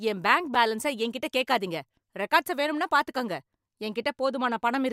என் bank பேலன்ச என்கிட்ட கேக்காதீங்க. ரெக்காட்ஸ வேணும்னா பாத்துக்கோங்க. என்கிட்ட போதுமான பணம்